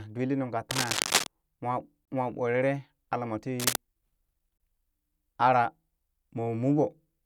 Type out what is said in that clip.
dwilinung katangha, moo moo ɓwerere ara moo ara mo